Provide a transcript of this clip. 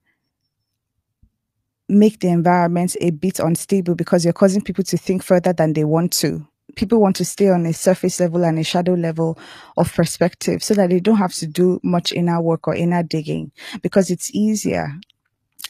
make the environment a bit unstable because you're causing people to think further than they want to. People want to stay on a surface level and a shadow level of perspective so that they don't have to do much inner work or inner digging because it's easier.